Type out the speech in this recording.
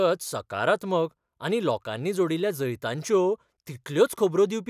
सकारात्मक आनी लोकांनी जोडिल्ल्या जैतांच्यो तितल्योच खबरो दिवपी